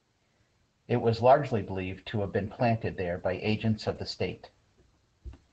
It was largely believed to have been planted there by agents of the state.